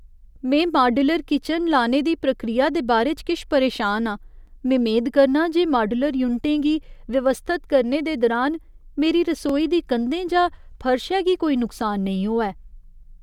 में modular kitchen लाने दी प्रक्रिया दे बारे च किश परेशान आं। में मेद करनां जे माड्यूलर यूनटें गी व्यवस्थत करने दे दुरान मेरी रसोई दी कंधें जां फर्शै गी कोई नुकसान नेईं होऐ।